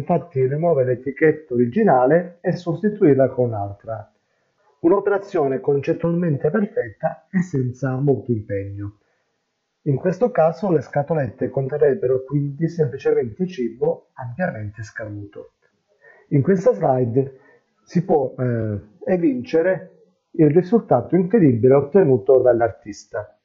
infatti rimuovere l'etichetta originale e sostituirla con un'altra un'operazione concettualmente perfetta e senza molto impegno. In questo caso le scatolette conterrebbero quindi semplicemente cibo ampiamente scaduto. In questa slide si può eh, evincere il risultato incredibile ottenuto dall'artista.